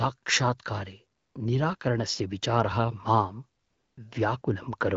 साक्षात्कारे निराकरणस्य विचारः मां व्याकुलं करोति।